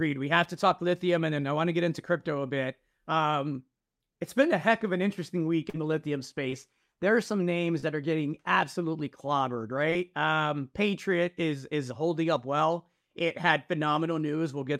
Agreed. We have to talk lithium, and then I want to get into crypto a bit. Um, it's been a heck of an interesting week in the lithium space. There are some names that are getting absolutely clobbered, right? Um, Patriot is is holding up well. It had phenomenal news. We'll get